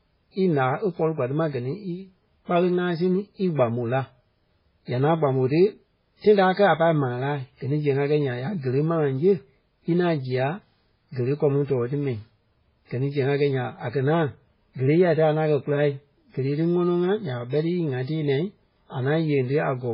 í laa e pɔri kwaa ti ma gɛ ní í kpáleŋ ŋa séne í kpamɔ la. Ya ŋaŋ kpamɔ ti, tãi ta kɛ̀ a pâi maa laa. Gɛ mi zɛŋ a kɛ nya ɓa ya géle mãnaŋ siɣe í ŋaŋ zia géle gɔ̂ŋ mu tɔ́ɔ ti mɛi. Gɛ ni zɛŋ a kɛi nya ɓa, a kɛ̀ ŋaŋ géle yà ti a ŋaŋ kɛ́ kula géle ti ŋɔnɔ ŋa nya ɓa bɛ ti í ŋa tee naa, a ŋaŋ yeŋ ti a gɔ̂ŋ,